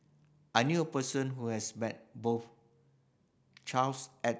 I knew a person who has met both Charles